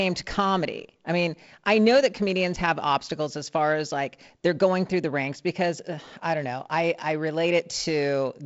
to comedy. I mean, I know that comedians have obstacles as far as like they're going through the ranks because ugh, I don't know. I I relate it to